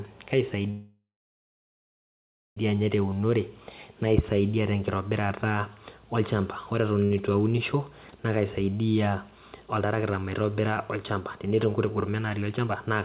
kaisaidia naaji teunore naaisaidia teunore olchamba , naakaisaidia maitobira olchamba tenetii ninye inkutiti gurmen natii olchamba